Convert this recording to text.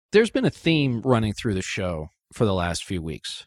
there's been a theme running through the show for the last few weeks.